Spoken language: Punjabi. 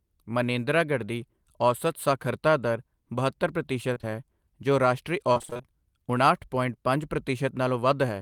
ਮਾਨੇਂਦਰਾਗੜ੍ਹ ਦੀ ਔਸਤ ਸਾਖਰਤਾ ਦਰ ਬਹੱਤਰ ਪ੍ਰਤੀਸ਼ਤ ਹੈ, ਜੋ ਰਾਸ਼ਟਰੀ ਔਸਤ ਉਣਾਹਠ ਪੋਇੰਟ ਪੰਜ ਪ੍ਰਤੀਸ਼ਤ ਨਾਲੋਂ ਵੱਧ ਹੈ।